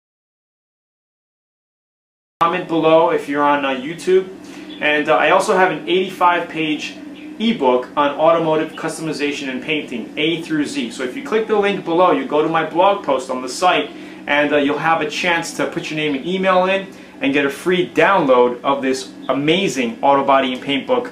comment below if you're on uh, YouTube. And uh, I also have an 85-page ebook on automotive customization and painting, A through Z. So if you click the link below, you go to my blog post on the site, and uh, you'll have a chance to put your name and email in and get a free download of this amazing auto body and paint book